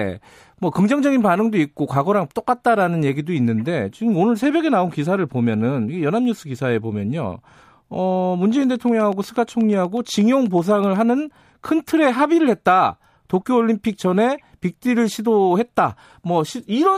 뭐 긍정적인 반응도 있고, 과거랑 똑같다라는 얘기도 있는데, 지금 오늘 새벽에 나온 기사를 보면은, 이 연합뉴스 기사에 보면요. 어, 문재인 대통령하고 스가 총리하고 징용 보상을 하는 큰 틀에 합의를 했다. 도쿄올림픽 전에 빅딜을 시도했다. 뭐, 시, 이런